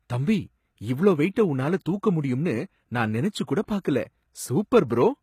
தம்பி! இவ்ளோ வெயிட்ட உன்னால தூக்க முடியும்னு நான் நினைச்சுச்சு கூட பாக்கல. Super bro!